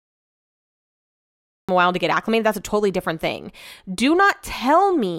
a while to get acclimated. That's a totally different thing. Do not tell